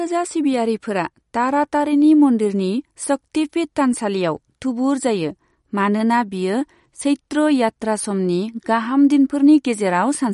रोजा सिबियारिफोरा तारातारिणी मन्दिरनि शक्ति पीठ थानसालियाव थुबुर जायो, मानोना बियो चैत्र यात्रा समनि गाहाम दिनफोरनि गेजेराव